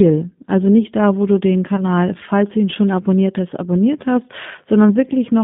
Also nicht da, wo du den Kanal, falls du ihn schon abonniert hast, abonniert hast, sondern wirklich